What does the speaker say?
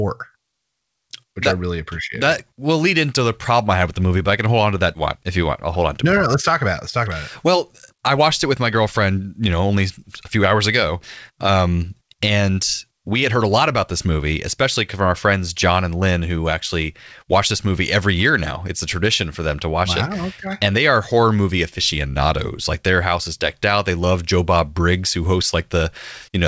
horror, which that, I really appreciate. That will lead into the problem I have with the movie, but I can hold on to that want. If you want, I'll hold on to. No, no, no, let's talk about it. Let's talk about it. Well, I watched it with my girlfriend, you know, only a few hours ago, um, and we had heard a lot about this movie, especially from our friends John and Lynn, who actually watch this movie every year now. It's a tradition for them to watch wow, it. Okay. And they are horror movie aficionados. Like their house is decked out. They love Joe Bob Briggs, who hosts like the, you